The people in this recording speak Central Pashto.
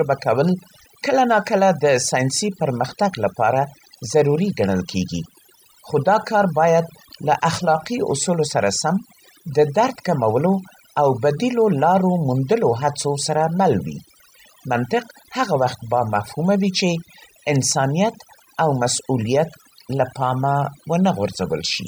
کول کله ناکله د ساینسي پرمختګ لپاره ضروري ګڼل کېږي. خو دا کار باید له اخلاقي اصولو سره سم، د درد کمولو او بدیلو لارو موندلو هڅو سره مل وي. منطق هغه وخت بامفهومه وي چې انسانیت او مسؤلیت له پامه ونه غورځول شي.